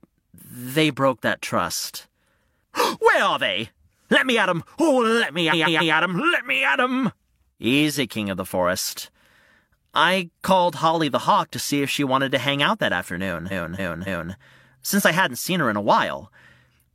they broke that trust. Where are they? Let me at 'em! Oh, let me at 'em! Let me at 'em! Easy, King of the Forest. I called Holly the Hawk to see if she wanted to hang out that afternoon, since I hadn't seen her in a while.